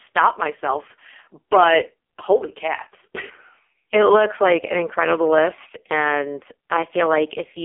stop myself, but holy cats. it looks like an incredible list and I feel like if